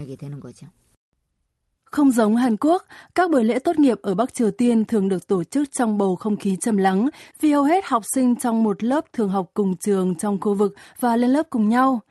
되는 거죠. Không giống Hàn Quốc, các buổi lễ tốt nghiệp ở Bắc Triều Tiên thường được tổ chức trong bầu không khí trầm lắng vì hầu hết học sinh trong một lớp thường học cùng trường trong khu vực và lên lớp cùng nhau.